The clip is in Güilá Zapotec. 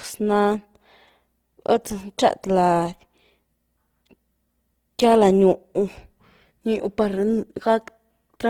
nany, val za txady lady, ngyá lany-gyw, gyw par gak